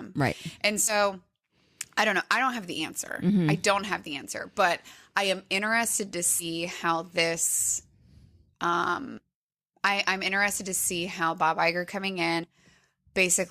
them right and so I don't know. I don't have the answer. Mm-hmm. I don't have the answer, but I am interested to see how this. Um, I I'm interested to see how Bob Iger coming in,